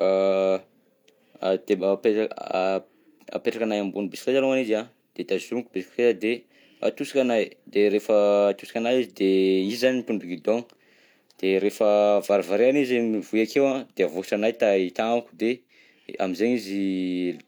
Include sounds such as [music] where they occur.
Teba- [hesitation] ape- apetrakanahy ambony bisikileta alongany izy an, de tazomiko bisikileta de atosikanahy, de refa atosikanahy izy de izy zany mitondra guidon, de refa varivariana izy mivoy akeo an de avositranahy i tagnako de am'zegny izy